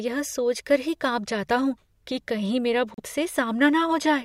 यह सोच कर ही काँप जाता हूँ कि कहीं मेरा भूत से सामना न हो जाए।